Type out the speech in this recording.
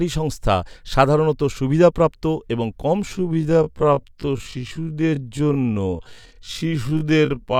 সংস্থা সাধারণত সুবিধাপ্রাপ্ত এবং কম সুবিধাপ্রাপ্ত শিশুদের জন্য শিশুদের